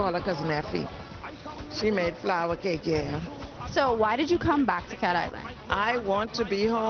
call her cousin Effie. She made flour cake, yeah. So, why did you come back to Cat Island? I want to be